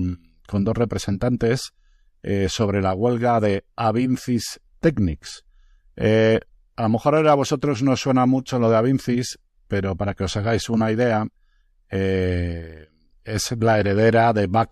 dos representantes eh, sobre la huelga de Avincis Technics. Eh, a lo mejor ahora a vosotros no suena mucho lo de Avincis, pero para que os hagáis una idea, es la heredera de Babcock